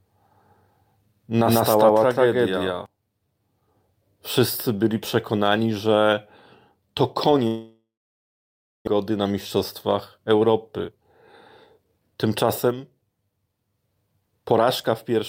nastała tragedia. Wszyscy byli przekonani, że to koniec przygody na Mistrzostwach Europy. Tymczasem porażka w pierwszym